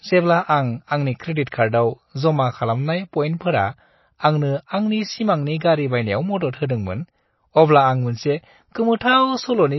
जेब्ला आं आंनि क्रेडिट कार्डआव जमा खालामनाय पइन्टफोरा आंनो आंनि सिमांनि गारि बायनायाव मदद होदोंमोन, अब्ला आं मोनसे गोमोथाव सल'नि